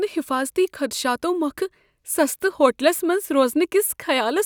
نہٕ حفاظتی خدشاتو موكھہٕ سستہٕ ہوٹلس منٛز روزنہٕ کس خیالس